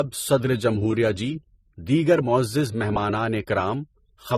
صدر جمہوریہ جی، دیگر معزز مہمانان کرام،